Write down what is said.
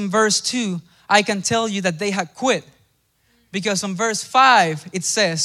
on verse 2, I can tell you that they had quit. Because on verse 5, it says,